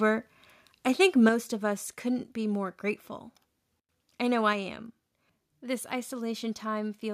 over. I think most of us couldn't be more grateful. I know I am. This isolation time feels